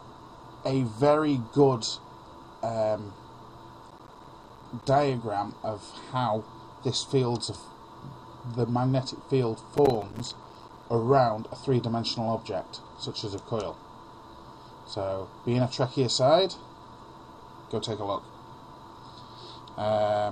a very good um, diagram of how this field's the magnetic field forms around a three-dimensional object, such as a coil. So, being a Trekkie aside, go take a look. Um,